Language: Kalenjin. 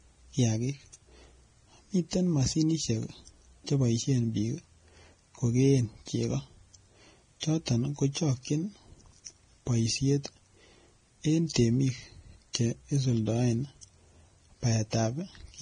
kiagik miten mashinisiek Che boisien bik kogeen chego choton kochokyin boisiet en temik Che isuldoen baetab